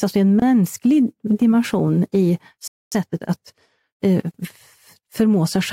alltså en mänsklig dimension i sättet att eh, förmå sig